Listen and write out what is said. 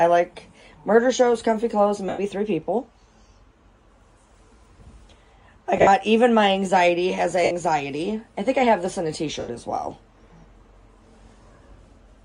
I like murder shows, comfy clothes, and maybe three people. I got even my anxiety has anxiety. I think I have this in a t-shirt as well.